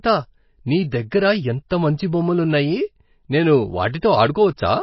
నీ దగ్గర ఎంత మంచి బొమ్మలున్నాయి. నేను వాటితో ఆడుకోవచ్చా?